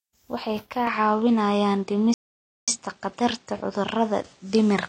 Waxay kaa caawinayaan dhimista khatarta cudurrada dhimirka.